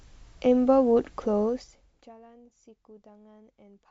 Amberwood Close Jalan Sikudangan and